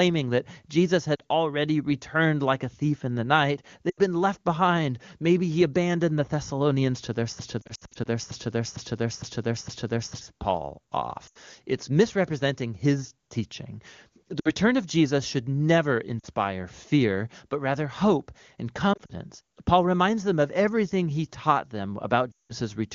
claiming that Jesus had already returned like a thief in the night. They've been left behind. Maybe he abandoned the Thessalonians to their Paul off. It's misrepresenting his teaching. The return of Jesus should never inspire fear, but rather hope and confidence. Paul reminds them of everything he taught them about Jesus'